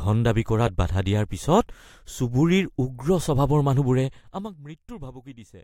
ধন দাবী কৰাত বাধা দিয়াৰ পিছত চুবুৰীৰ উগ্ৰ স্বভাৱৰ মানুহবোৰে আমাক মৃত্যুৰ ভাবুকি দিছে